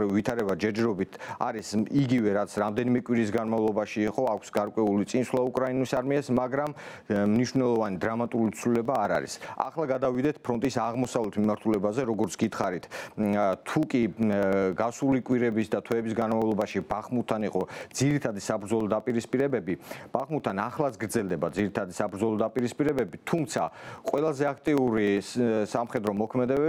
ვითარება ჯერჯერობით არის იგივე რაც რამდენიმე კვირის განმავლობაში იყო აქვს გარკვეული წინსვლა უკრაინის არმიას მაგრამ მნიშვნელოვანი დრამატული ცვლილება არ არის ახლა გადავიდეთ ფრონტის აღმოსავლეთ მიმართულებაზე როგორც გითხარით თუ კი გასული კვირების და თვეების განმავლობაში ბახმუთთან იყო ძირითადი საბრძოლო დაპირისპირებები ბახმუთთან ახლაც გრძელდება ძირითადი საბრძოლო დაპირისპირებები თუმცა ყველაზე აქტიური სამ სამხედრო მოქმედებები